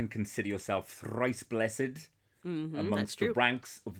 consider yourself thrice blessed mm-hmm, amongst the ranks of